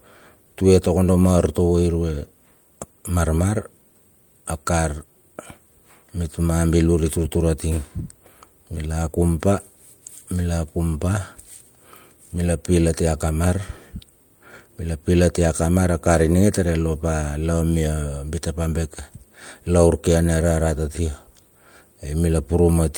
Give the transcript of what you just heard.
utue takodo ma artovo irue marmar mila akum pa mila pil atia kamar. Taur ia lopa la mia bitapabeke taur la urkiane rarat.